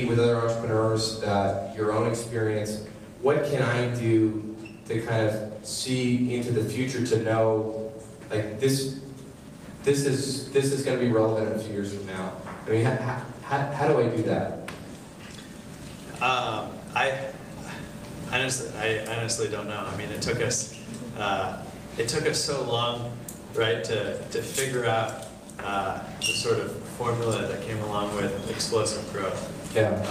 with other entrepreneurs, uh, your own experience, what can I do to kind of see into the future to know like this this is this is going to be relevant a few years from now. I mean, how, how, how do I do that? Um, I honestly, I honestly don't know. I mean, it took us uh, it took us so long, right, to to figure out uh, the sort of formula that came along with explosive growth. Yeah.